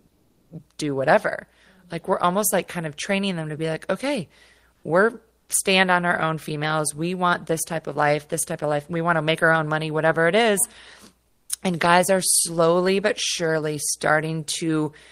do whatever. Like we're almost like kind of training them to be like, okay, we're stand on our own females. We want this type of life, this type of life. We want to make our own money, whatever it is. Yeah and guys are slowly but surely starting to